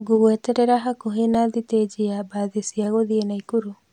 Ngũgweterera hakuhe na sitĩji ya bathi cia gũthii Naikuru